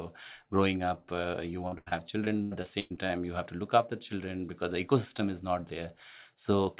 growing up uh, you want to have children but at the same time you have to look after children because the ecosystem is not there so